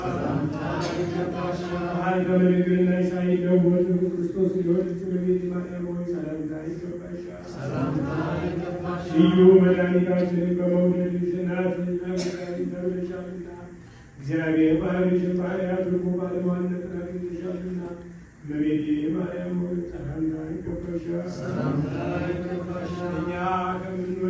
ማኅተመ ንግድና ሳይለወጥ ክርስቶስ የሆነች እመቤት ማርያም ሆይ ሰላምታ ይገባሻል። ልዩ መድኃኒታችንን በመውደድሽ እናት ተብለሻልና እግዚአብሔር ባህሪሽን ባህሪ አድርጎ ባለሟልነት አግኝተሻልና እመቤቴ ማርያም ሆይ ሰላምታ ይገባሻል። እኛ ከምንወደው